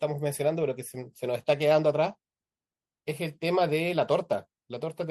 estamos mencionando, pero que se, se nos está quedando atrás, es el tema de la torta. La torta